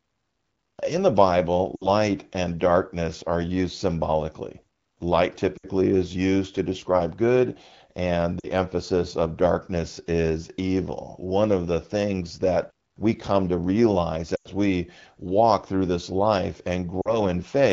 In the Bible, light and darkness are used symbolically. Light typically is used to describe good, and the emphasis of darkness is evil. One of the things that we come to realize as we walk through this life and grow in faith